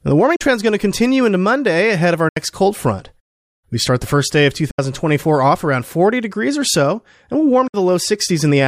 The warming trend is going to continue into Monday ahead of our next cold front. We start the first day of 2024 off around 40 degrees or so, and we'll warm the low 60s in the